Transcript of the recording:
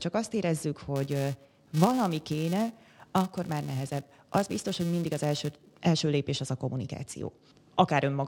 csak azt érezzük, hogy valami kéne, akkor már nehezebb. Az biztos, hogy mindig az első, első lépés az a kommunikáció. Akár